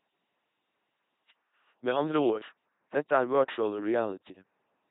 Med andre ord - dette er virtual reality.